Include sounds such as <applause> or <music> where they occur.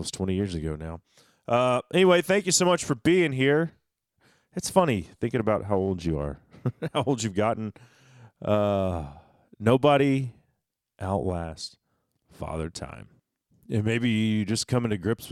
20 years ago now. Uh, anyway, thank you so much for being here. It's funny thinking about how old you are, <laughs> how old you've gotten. Uh, nobody outlasts Father Time. And maybe just coming to grips